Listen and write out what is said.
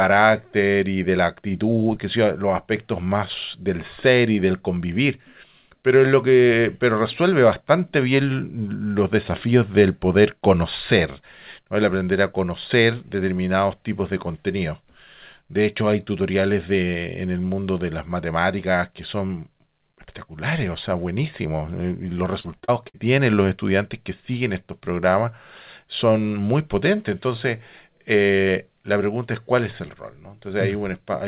carácter y de la actitud, que son los aspectos más del ser y del convivir pero, lo que, pero resuelve bastante bien los desafíos del poder conocer, el aprender a conocer determinados tipos de contenido. De hecho, hay tutoriales de, en el mundo de las matemáticas que son espectaculares, o sea, buenísimos. Los resultados que tienen los estudiantes que siguen estos programas son muy potentes. Entonces, eh, la pregunta es cuál es el rol. ¿no? Entonces, hay hay